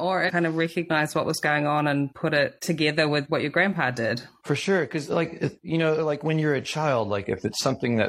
or kind of recognize what was going on and put it together with what your grandpa did. For sure. Cause, like, you know, like when you're a child, like if it's something that